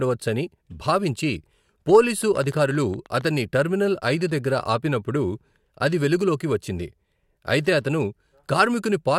ఉండవచ్చని భావించి పోలీసు అధికారులు అతన్ని టెర్మినల్ ఐదు దగ్గర ఆపినప్పుడు అది వెలుగులోకి వచ్చింది, అయితే అతను కార్మికుని